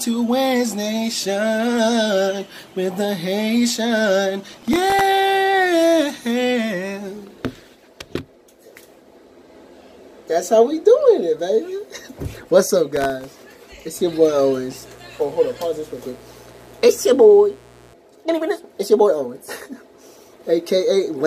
to Wens Nation with the Haitian. Yeah. That's how we doing it, baby. What's up, guys? It's your boy Always. Oh, hold on. Pause this real quick. It's your boy. it's your boy Owens. AKA